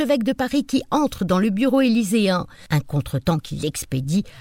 de Paris, qui entre dans le bureau élyséen, un contretemps qu'il expédie